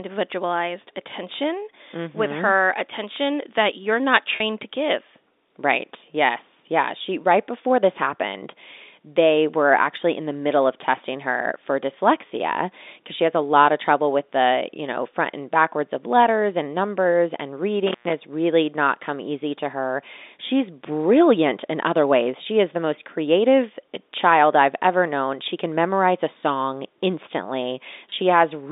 individualized attention mm-hmm. with her attention that you're not trained to give right yes yeah she right before this happened they were actually in the middle of testing her for dyslexia because she has a lot of trouble with the, you know, front and backwards of letters and numbers and reading has really not come easy to her. She's brilliant in other ways. She is the most creative child I've ever known. She can memorize a song instantly. She has